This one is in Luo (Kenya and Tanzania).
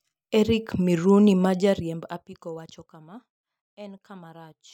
Eric Miruni ma jariemb apiko wacho kama: "En kama rach.